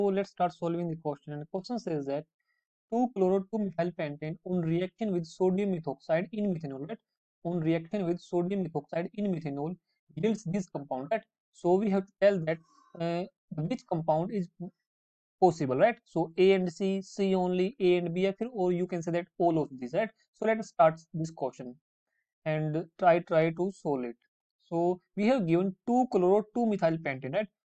let's start solving the question. And the question says that 2 chloro 2 pentane on reaction with sodium methoxide in methanol, right? On reaction with sodium methoxide in methanol yields this compound, right? So we have to tell that uh, which compound is possible, right? So A and C, C only, A and B, or you can say that all of these, right? So let us start this question and try try to solve it. So we have given 2 chloro 2 methyl pentane, right?